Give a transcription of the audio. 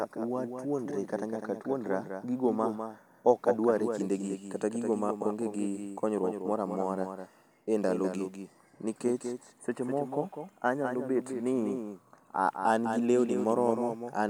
nyaka watwonre kata nyaka atwonra gigo ma okadwar e kinde gi kata gigo ma onge gi konyruok moramora e ndalogi. Nikech seche moko anyalobet ni an gi lewni moromo,